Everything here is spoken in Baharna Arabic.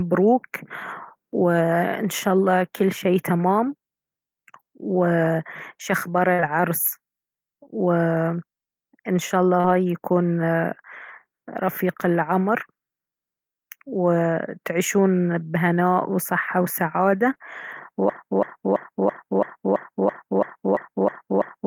مبروك وإن شاء الله كل شيء تمام وشخبار العرس وإن شاء الله هاي يكون رفيق العمر وتعيشون بهناء وصحة وسعادة والله